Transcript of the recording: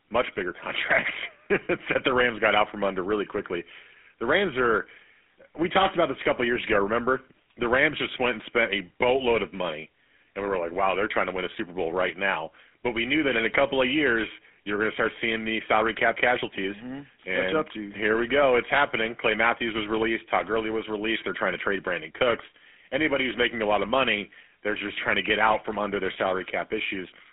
much bigger contract that the Rams got out from under really quickly. The Rams are. We talked about this a couple years ago. Remember, the Rams just went and spent a boatload of money, and we were like, "Wow, they're trying to win a Super Bowl right now." But we knew that in a couple of years, you were going to start seeing the salary cap casualties. Mm-hmm. Catch up to you. Here we go. It's happening. Clay Matthews was released. Todd Gurley was released. They're trying to trade Brandin Cooks. Anybody who's making a lot of money, they're just trying to get out from under their salary cap issues.